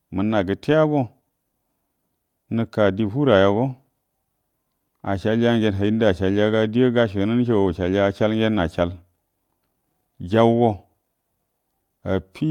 mənma gəta’a go, nə ka die gungəru yago acəalja gyen acəalja gyen acəal jaugo